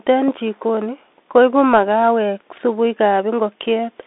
jikoni, koibu makawek supuikab ingonyet